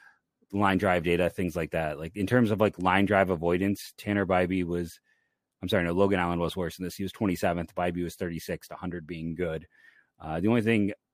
line drive data, things like that. Like in terms of like line drive avoidance, Tanner Bibee was, I'm sorry, no, Logan Allen was worse than this. He was 27th. Bibee was 36th, 100 being good. Uh, the only thing